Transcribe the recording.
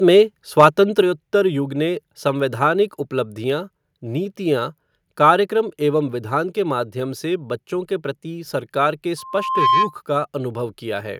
में, स्वातंत्र्योत्तर युग ने संवैधानिक उपलब्धियाँ, नीतियाँ, कार्यक्रम एवं विधान के माध्यम से बच्चों के प्रति सरकार के स्पष्ट रूख का अनुभव किया है.